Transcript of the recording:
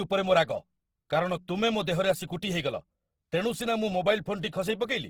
ଉପରେ ମୋ ରାଗ, କାରଣ ତୁମେ ମୋ ଦେହରେ ଆସି କୁଟି ହେଇଗଲ, ତେଣୁ ସିନା ମୁଁ ମୋବାଇଲ୍ ଫୋନ୍‌ଟି ଖସେଇପକେଇଲି।